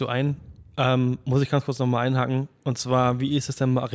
zu ein, ähm, muss ich ganz kurz nochmal einhaken. Und zwar, wie ist es denn bei